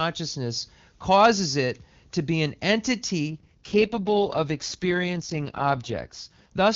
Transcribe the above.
consciousness causes it to be an entity capable of experiencing objects. Thus,